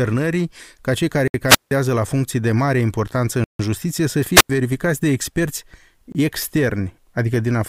guvernării, ca cei care candidează la funcții de mare importanță în justiție să fie verificați de experți externi adică din